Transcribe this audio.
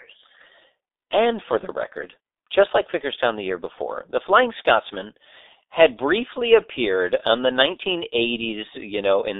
tenders. And for the record, just like Vicarstown the year before, the Flying Scotsman had briefly appeared on the 1980s, you know, in